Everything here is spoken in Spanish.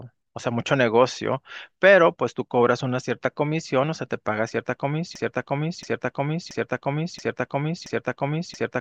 sea, mucho negocio, pero pues tú cobras una cierta comisión, o sea, te paga cierta comisión